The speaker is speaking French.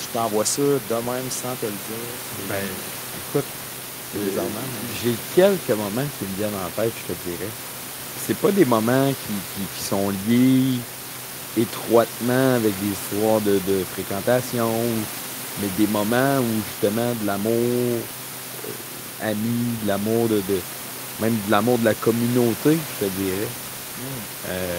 je t'envoie ça de même sans te le dire. C'est ben, écoute. C'est désormais, euh, mais... J'ai quelques moments qui me viennent en tête, je te dirais. Puis c'est pas des moments qui, sont liés étroitement avec des histoires de, fréquentation, mais des moments où justement de l'amour euh, ami, de l'amour de, même de l'amour de la communauté, je te dirais. Hmm.